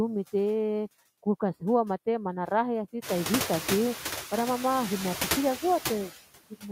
mite kulkas rua mater manarahe siu ta bisa siu barang mai hina pisida, barang pisida kue hina